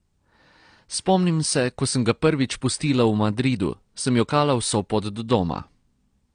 Spomnim se, ko sem ga prvič pustila v Madridu, sem jokala vso pot do doma.